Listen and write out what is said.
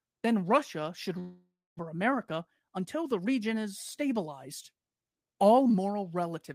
then Russia should over America until the region is stabilized. All moral relativism